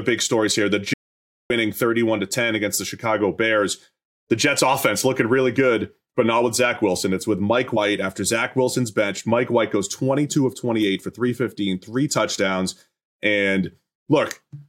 big stories here, the Jets winning 31 to 10 against the Chicago Bears. The Jets offense looking really good, but not with Zach Wilson. It's with Mike White after Zach Wilson's bench. Mike White goes 22 of 28 for 315, three touchdowns. And look,